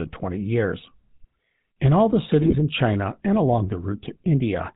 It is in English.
than 20 years. In all the cities in China and along the route to India,